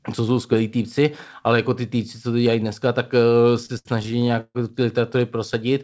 Co jsou skvělí týpci, ale jako ty týpci, co to dělají dneska, tak uh, se snaží nějak ty literatury prosadit